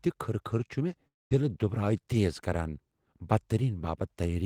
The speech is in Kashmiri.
تہِ كھٕر كھٕر چُھ مےٚ دِلہٕ دُبرایہ تیز كران ، بدترین باپت تیٲری